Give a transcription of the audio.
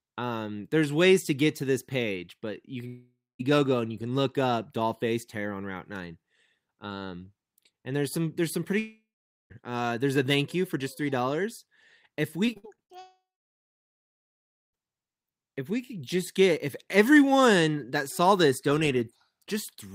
Um, there's ways to get to this page, but you can Indiegogo and you can look up Dollface Terror on Route Nine. Um, and there's some there's some pretty Uh, there's a thank you for just three dollars. If we if we could just get if everyone that saw this donated just